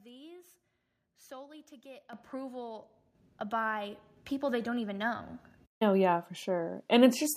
these solely to get approval by people they don't even know? Oh yeah, for sure. And it's just